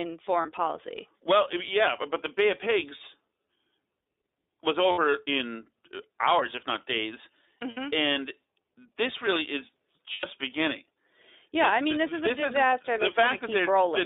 foreign policy. Well, yeah, but the Bay of Pigs was over in uh, hours, if not days, mm-hmm. and this really is just beginning. Yeah, the, I mean, this is a disaster. That's the fact that they're rolling. that